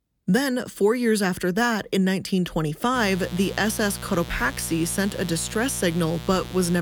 Then, four years after that, in 1925, the SS Cotopaxi sent a distress signal but was